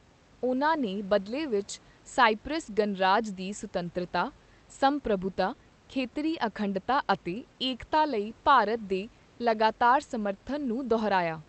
ਉਨ੍ਹਾਂ ਨੇ ਬਦਲੇ ਵਿੱਚ ਸਾਇਪ੍ਰਸ ਗਣਰਾਜ ਦੀ ਸੁਤੰਤਰਤਾ, ਸੰਪ੍ਰਭੂਤਾ, ਖੇਤਰੀ ਅਖੰਡਤਾ ਅਤੇ ਏਕਤਾ ਲਈ ਭਾਰਤ ਦੇ ਲਗਾਤਾਰ ਸਮਰਥਨ ਨੂੰ ਦੁਹਰਾਇਆ।